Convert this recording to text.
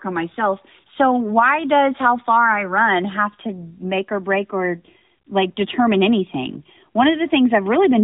on myself. So why does how far I run have to make or break or like determine anything? One of the things I've really been